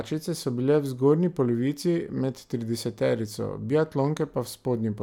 tekačice so bile v zgornji polovici, med trideseterico, biatlonke pa v spodnji